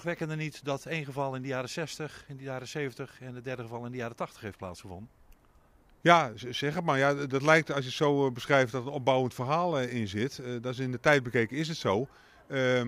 zorgwekkender niet dat één geval in de jaren 60, in de jaren 70 en het derde geval in de jaren 80 heeft plaatsgevonden? Ja, zeg het maar. Ja, dat lijkt, als je het zo eh, beschrijft, dat een opbouwend verhaal eh, in zit. Eh, dat is in de tijd bekeken, is het zo. Ehm,